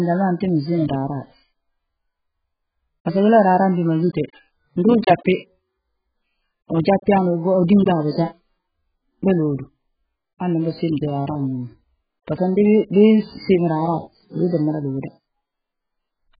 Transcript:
njali ma antiimbi nsiim raaraaye. raaraayi bima gite, ndu ujasbi, ujasbi hanu utóo, udíŋbi a boja, belóodu. Han dembe bsiimti raaraaye bima, base ndi bii ssiim raaraaye bii tti mada lóoda.